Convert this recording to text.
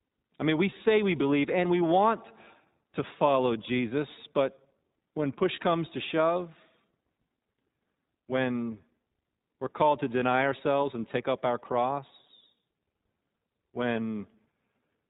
I mean, we say we believe and we want to follow Jesus, but when push comes to shove, when we're called to deny ourselves and take up our cross. When